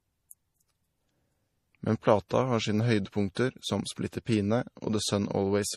Men plata har sine høydepunkter, som «Splitter pine» og «The Sun Always